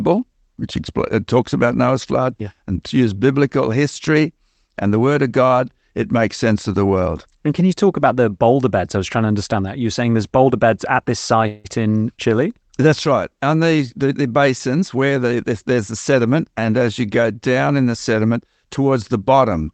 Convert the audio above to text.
which expl- talks about Noah's flood, yeah. and to use biblical history and the Word of God, it makes sense of the world. And can you talk about the boulder beds? I was trying to understand that. You're saying there's boulder beds at this site in Chile? That's right. And the, the, the basins where the, there's the sediment, and as you go down in the sediment towards the bottom,